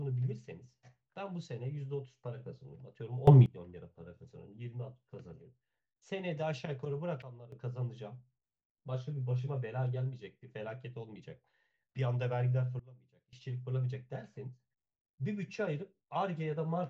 olduğunu bilirseniz ben bu sene %30 para kazanıyorum. Atıyorum on milyon lira para kazanıyorum. 20 kazanıyorum. Seneye de aşağı yukarı bu rakamları kazanacağım. Başka bir başıma bela gelmeyecek. Bir felaket olmayacak. Bir anda vergiler fırlamayacak. işçilik fırlamayacak derseniz bir bütçe ayırıp Ar-Ge ya da